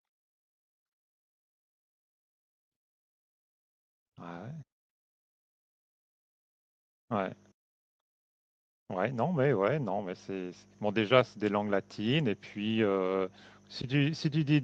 Ouais. Ouais. Ouais. Ouais, non, mais ouais, non, mais c'est c'est- bon. Déjà, c'est des langues latines, et puis euh, si tu, si tu dis